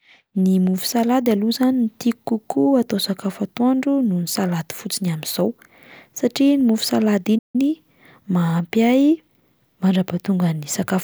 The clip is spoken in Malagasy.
Ny mofo salady aloha zany no tiako kokoa atao sakafo atoandro noho ny salady fotsiny amin'izao satria iny mofo salady iny mahampy ahy mandrapahatonga ny sakafo